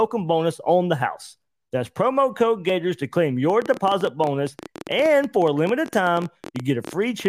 welcome bonus on the house. That's promo code Gators to claim your deposit bonus. And for a limited time, you get a free